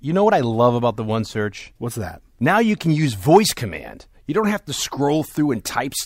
you know what I love about the one search? What's that? Now you can use voice command. You don't have to scroll through and type